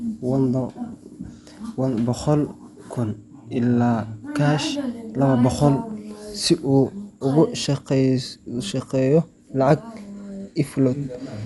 shilin boqol kun ilaa shilin labo boqol kun si uu ugu shaqeeyo lacag e-floatka